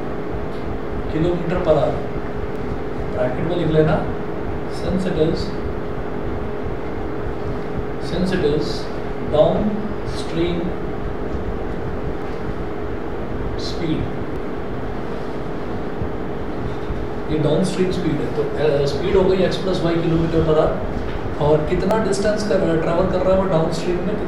kilometre per hour bracket में लिख लेना since it down stream speed ये डाउन स्ट्रीम स्पीड है तो स्पीड हो गई x plus Y kilometre per hour और कितना डिस्टेंस कर रहा है ट्रैवल कर रहा है वो डाउन स्ट्रीम में